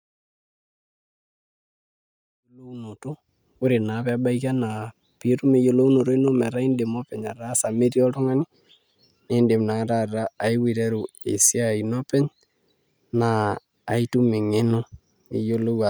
tung'anak pee itum entoki naji eyiolounoto ore naa pee ebaiki enaa pee itum eyiolounoto ino pee itum ataasa metii oltung'ani niidim naa taata ayeu aiteru esiai ino openy naa aitum eng'eno pee iyiolou